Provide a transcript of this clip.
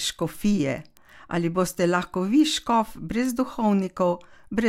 škofije, ali boste lahko vi škof brez duhovnikov,